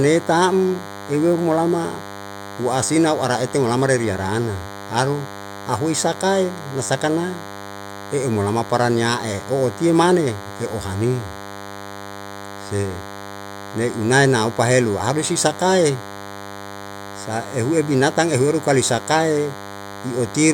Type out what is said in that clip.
ane ta'm eue umolama u asina u ara ete olama re riana aru ahui sakae na sakana e eu molama parania'e o otie mane e ohani se me inae na opa helu harus i sakae sa ehu e binatang ehu eru kali sakae i